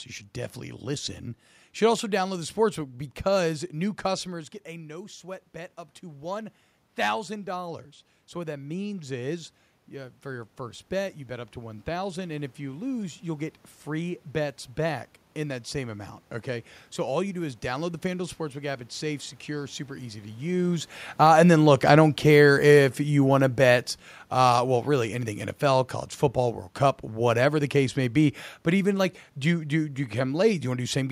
You should definitely listen. You should also download the Sportsbook because new customers get a no sweat bet up to $1,000. So, what that means is yeah, for your first bet, you bet up to 1000 And if you lose, you'll get free bets back in that same amount. Okay. So all you do is download the FanDuel Sportsbook app. It's safe, secure, super easy to use. Uh, and then look, I don't care if you want to bet, uh, well, really anything NFL, college football, World Cup, whatever the case may be. But even like, do, do, do you come late? Do you want to do same